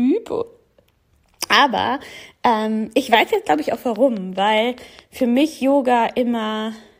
Typ aber ähm, ich weiß jetzt, glaube ich, auch warum, weil für mich Yoga immer